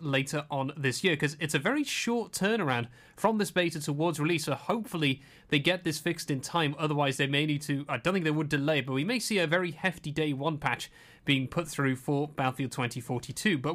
later on this year because it's a very short turnaround from this beta towards release, so hopefully they get this fixed in time. Otherwise, they may need to, I don't think they would delay, but we may see a very hefty day one patch being put through for Battlefield 2042. But